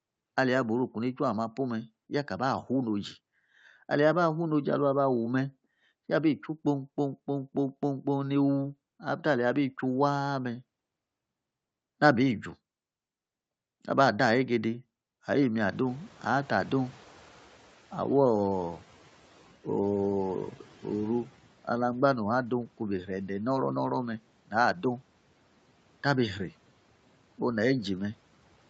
Ale yi abo'oru oku nei chung ama aba pu me yakabah fu noji. A leyi aba fuu noji alung aba wuu me yabi chu kpon kpon kpon novou. After aleyi abi chuu waa me; na bi ju. Na ba da aweigeide wii imi adung awata a'dung, awoor to oruala angba owadung kun bi srende onoro noro me; na dung ta bi sri ong ne yi jii me